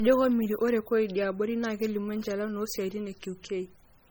Etejo komitii, "Ore koid e abori naa kelimu enjalan osiatin e KQ."